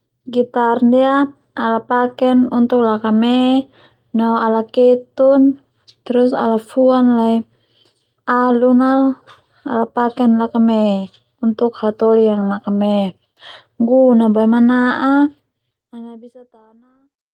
Gitar ndia ala paken untuk lakame no ala ketun terus ala fuan lai alun al ala paken nakame untuk hatoli yang nakame gun a boe mana'a ana bisa tao na